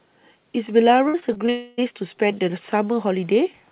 IS Belarus A Great Place to spend The Summer Holiday